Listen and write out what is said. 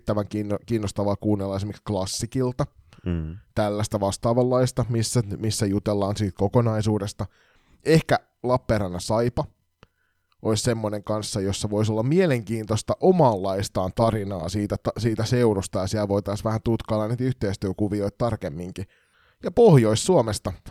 hirvittävän kiinnostavaa kuunnella esimerkiksi klassikilta, mm. tällaista vastaavanlaista, missä, missä jutellaan siitä kokonaisuudesta. Ehkä Lappeenrannan Saipa, olisi semmoinen kanssa, jossa voisi olla mielenkiintoista omanlaistaan tarinaa siitä, ta, siitä seurusta, ja siellä voitaisiin vähän tutkailla niitä yhteistyökuvioita tarkemminkin. Ja Pohjois-Suomesta,